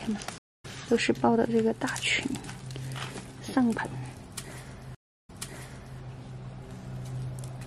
看嘛，都是抱的这个大群上盆。